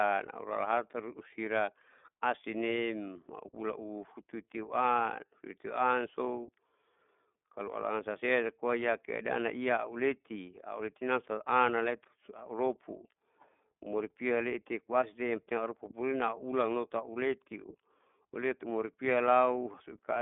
auralahatan tiusira asinem mau ulahu hututiua lutuan so kaloalaan sasaela likoa iakeadaan laia au leti, auletina alesu auropu mori piale koasite aupupurina aulan lotauleti aureti umori pialau uhsikaan